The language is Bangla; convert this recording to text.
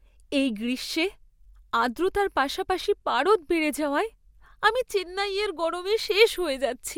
এই গ্রীষ্মে আর্দ্রতার পাশাপাশি পারদ বেড়ে যাওয়ায় আমি চেন্নাইয়ের গরমে শেষ হয়ে যাচ্ছি।